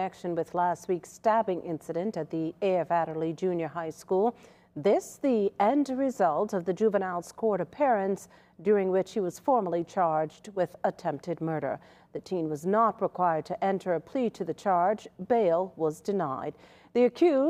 connection with last week's stabbing incident at the A.F. Adderley Junior High School. This the end result of the juvenile's court appearance, during which he was formally charged with attempted murder. The teen was not required to enter a plea to the charge. Bail was denied. The accused,